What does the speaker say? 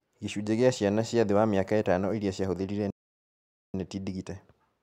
Gĩcunji gĩa ciana cia thĩ wa mĩaka ĩtano iria ciahũthĩrire neti ndigite